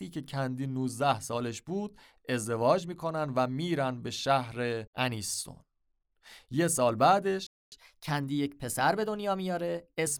که کندی 19 سالش بود ازدواج میکنن و میرن به شهر انیستون یه سال بعدش کندی یک پسر به دنیا میاره اسمش